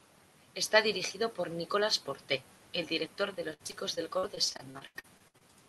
Está dirigido por Nicolás Porte, director de Los chicos del coro de Sant Marc.